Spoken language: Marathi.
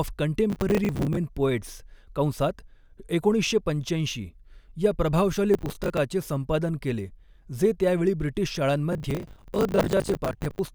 ऑफ कन्टेम्पररी वुमेन पोएट्स कंसात एकोणीसशे पंचाऐंशी, या प्रभावशाली पुस्तकाचे संपादन केले, जे त्या वेळी ब्रिटीश शाळांमध्ये अ दर्जाचे पाठ्यपुस्तक